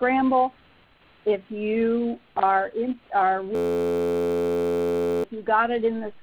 scramble. If you are in, are if you got it in the